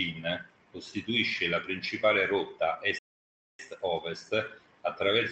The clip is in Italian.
Jin costituisce la principale rotta est-ovest attraverso il